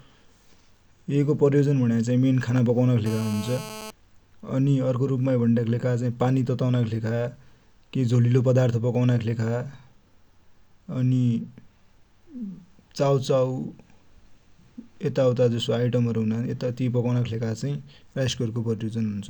यै को प्रयोजन भनेको चाइ मेन खाना पकौनाकि लेखा हुन्छ, अनि अर्को रुपमाइ भन्दाकिलेखा चाइ पानि तताउनाकि लेखा, केइ झोलिलो पदार्थ पकौनाकि लेखा अनि चाउचाउ यता उता जसो आइटम हरु हुनान तिनि पकाउनाकि लेखा चाइ राइसकुकुर को प्रयोग हुन्छ।